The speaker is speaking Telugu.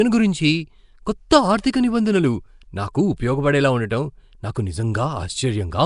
గురించి కొత్త ఆర్థిక నిబంధనలు నాకు ఉపయోగపడేలా ఉండటం నాకు నిజంగా ఆశ్చర్యంగా